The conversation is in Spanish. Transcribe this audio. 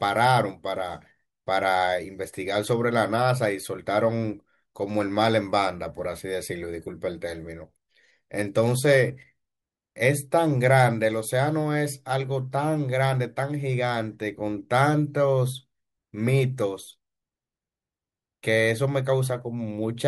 pararon para, para investigar sobre la NASA y soltaron como el mal en banda, por así decirlo, y disculpe el término. Entonces, es tan grande, el océano es algo tan grande, tan gigante, con tantos mitos que eso me causa como mucha